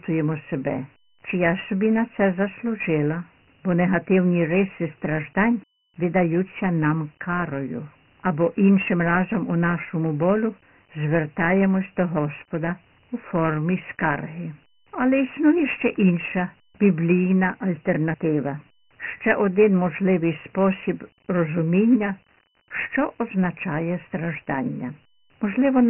себе, чи я собі на це заслужила, бо негативні риси страждань віддаються нам карою, або іншим разом у нашому болю звертаємось до Господа у формі скарги. Але існує ще інша біблійна альтернатива, ще один можливий спосіб розуміння, що означає страждання. Можливо,